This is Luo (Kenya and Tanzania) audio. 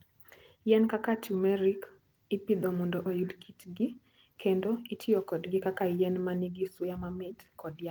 Yien kaka turmeric ipidho mondo oyud kitgi, kendo itiyo kodgi kaka yien ma nigi suya mamit kod